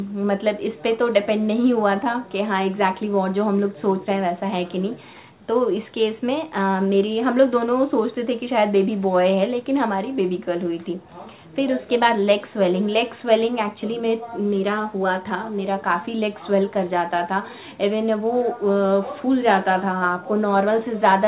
मतलब इस पर तो डिपेंड नहीं हुआ था कि हाँ एग्जैक्टली exactly वॉट जो हम लोग सोच रहे हैं वैसा है कि नहीं तो इस केस में आ, मेरी हम लोग दोनों सोचते थे कि शायद बेबी बॉय है लेकिन हमारी बेबी गर्ल हुई थी फिर उसके बाद leg swelling leg swelling actually में मेरा हुआ था मेरा काफ़ी लेग स्वेल कर जाता था इवन वो फूल जाता था हाँ, आपको नॉर्मल से ज़्यादा